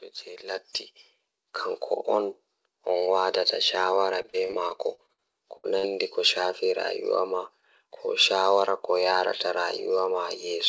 njifti e hoore kadi. Kadi, ko fiyaangu ngal teddungal, e wuro ko waawde laamɗe ngal, ɓe njangol fiyaangu ngal kadi sabu jokkondirde e rewɓe